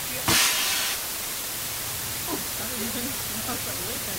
don't even know. I was like, where'd that